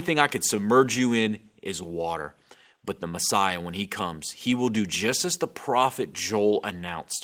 thing I could submerge you in is water. But the Messiah, when he comes, he will do just as the prophet Joel announced.